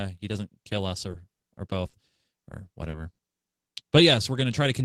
he doesn't kill us or or both or whatever. But yes, we're going to try to